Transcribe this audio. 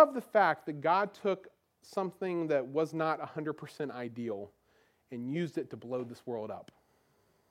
the fact that God took something that was not 100% ideal and used it to blow this world up.